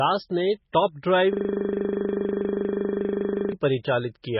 दास ने top drive परिचालित किया।